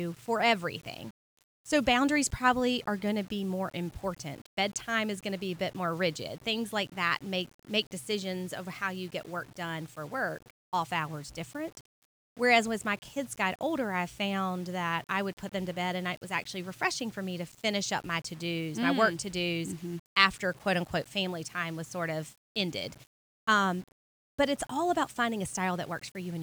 for everything. So boundaries probably are going to be more important. Bedtime is going to be a bit more rigid. Things like that make make decisions of how you get work done for work off hours different. Whereas as my kids got older, I found that I would put them to bed and it was actually refreshing for me to finish up my to dos, mm. my work mm. to dos mm-hmm. after quote unquote family time was sort of ended. Um, but it's all about finding a style that works for you and